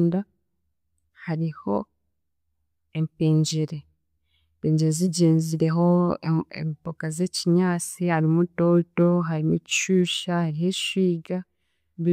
hariho; empengyere, empengyere zigyenzireho emo- emboga z'ekinyaasi; harimu doodo, harimu ekishuusha, hariho eshwija buri